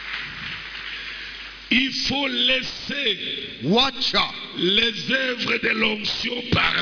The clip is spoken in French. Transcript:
Il faut laisser Watcha les œuvres de l'onction parler.